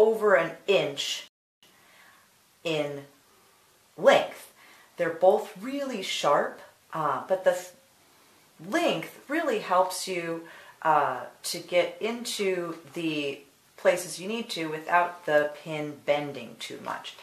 over an inch in length. They're both really sharp, uh, but the length really helps you uh, to get into the places you need to without the pin bending too much. It